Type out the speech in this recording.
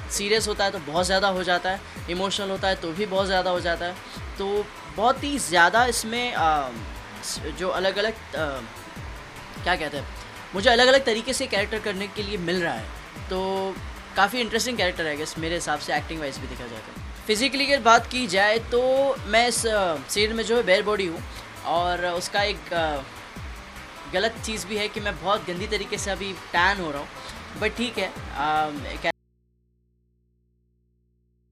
Serious होता है तो बहुत ज़्यादा हो जाता है इमोशनल होता है तो भी बहुत ज़्यादा हो जाता है तो बहुत ही ज़्यादा इसमें जो अलग अलग क्या कहते हैं मुझे अलग अलग तरीके से कैरेक्टर करने के लिए मिल रहा है तो काफ़ी इंटरेस्टिंग कैरेक्टर है गेस मेरे हिसाब से एक्टिंग वाइज भी देखा जाएगा फिज़िकली तो। अगर बात की जाए तो मैं इस सीरियल में जो है बेयर बॉडी हूँ और उसका एक गलत चीज़ भी है कि मैं बहुत गंदी तरीके से अभी टैन हो रहा हूँ बट ठीक है कैरेक्टर